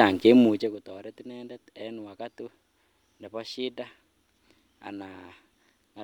cheimuche kotoret inendet en wakati nebo shida anan